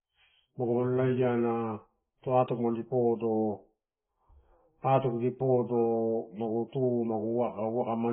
u waiana, tuatugu i podo, atugu i podo, magu tu magu uwaka mane